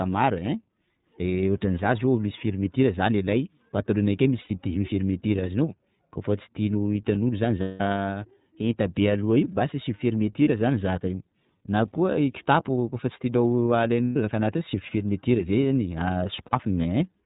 maro e ein! _x000D_ Ohatra za zao misy fermeture za lehilahy patalohanakay misy fite- misy fermeture azonao? _x000D_ Kôfa tsy tianao ho hitan'olona zany enta-be aloha io, basy asivo fermeture zany zaka io; na koa i kitapo kôfa tsy tianao alain'olo zaka anatin'io asiavo fermeture zay zan- sokafo ein!